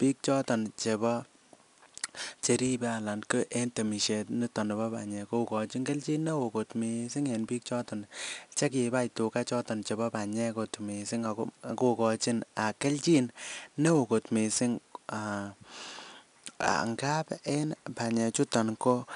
bichoton chebo cheribe ala ko en temisiet niton nebo panyek kokochin kelchin neo kot missing' en pichoton chekibai tuga choton chebo panyek kot missing' ak kokochin kelchin neo kot missing'. Ngap en panyechuton ko